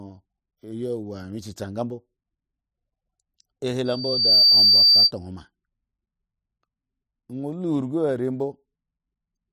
wo anuye tsitsi nga mbo ohelo mbo da omba a fa ta won ma won lu urugu arembo